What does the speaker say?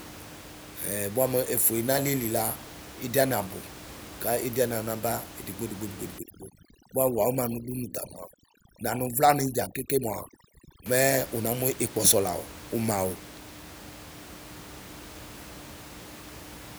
Ɛɛ bua mu efue nalieli la, idiani abu ka idiani anaba edigbi edigbi edigbi, bua EU awuma mudunu tamua, nanuvla nidʒa kake mua mɛɛ unama akpɔsɔ Lao umao.